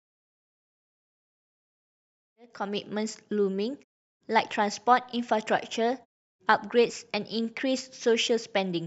the government has higher expenditure commitments looming like transport infrastructure upgrades and increased social spending